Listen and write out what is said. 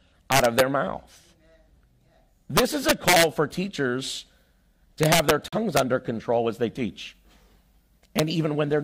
out of their mouth. This is a call for teachers to have their tongues under control as they teach, and even when they're